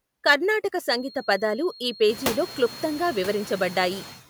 కర్ణాటక సంగీత పదాలు ఈ పేజీలో క్లుప్తంగా వివరించబడ్డాయి.